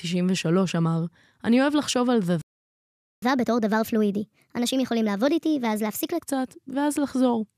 ב-93 אמר, אני אוהב לחשוב על זזה בתור דבר פלואידי. אנשים יכולים לעבוד איתי, ואז להפסיק לה קצת, ואז לחזור.